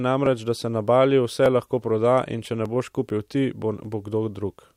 namreč, da se na Baliju vse lahko proda in če ne boš kupil ti, bo kdo drug.